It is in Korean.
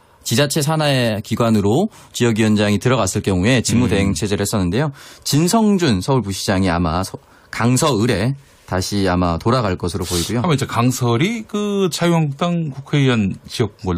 지자체 산하의 기관으로 지역위원장이 들어갔을 경우에 직무대행 음. 체제를 했었는데요. 진성준 서울부시장이 아마 강서을에 다시 아마 돌아갈 것으로 보이고요. 아마 이제 강설이 그 자유한국당 국회의원 지역 걸로